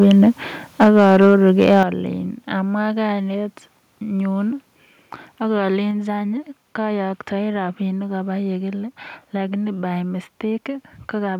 rabinik ak aarorugee amwaa kainenyuun, ak olenji koyoktoi rabinik lakini by mistake kogaba